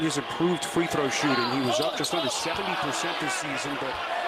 his improved free throw shooting. He was up just under 70% this season, but